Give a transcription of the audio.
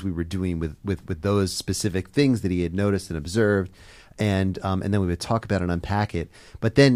we were doing with with with those specific things that he had noticed and observed and um, and then we would talk about it and unpack it. But then